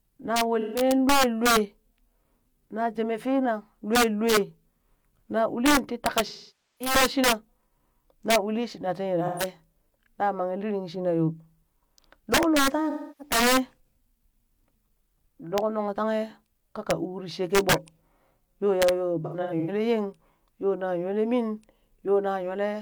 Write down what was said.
na weleeme lua lua, na jemee fiina lua lua, na ulin ti taka ɗina shina, na ulishina ti nyinale, na manghe liring shina yoo, luk nung tanghe tanghe, luk nung tanghe kaka uri sheke ɓo, yoya yo ɓana nyole yeng, yoo na yole min yoo naa yole